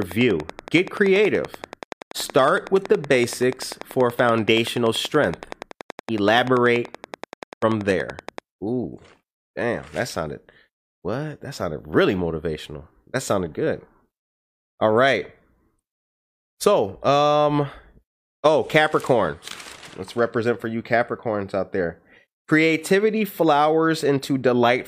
view. Get creative. Start with the basics for foundational strength elaborate from there. Ooh, damn, that sounded what? That sounded really motivational. That sounded good. All right. So, um, oh, Capricorn. Let's represent for you Capricorns out there. Creativity flowers into delightful